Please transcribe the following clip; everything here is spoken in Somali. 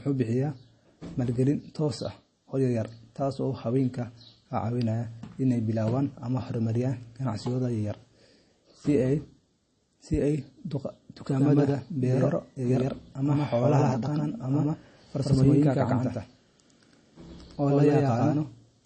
wuxuu bixiya maalgelin toos ah oo yaryar, taas oo haweenka ka caawisa inay bilaabaan ama horumariyaan ganacsiyada yaryar sida dukaamada, beero yaryar, xoolo dhaqan, ama farsamooyinka gacanta, Maalgelintan oo loo yaqaan